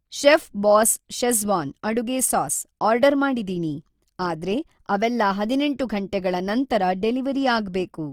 Chefboss Schezwan ಅಡುಗೆ sauce order ಮಾಡಿದೀನಿ, ಆದ್ರೆ ಅವೆಲ್ಲಾ ಹದಿನೆಂಟು ಘಂಟೆಗಳ ನಂತರ ಡೆಲಿವರಿ ಆಗ್ಬೇಕು.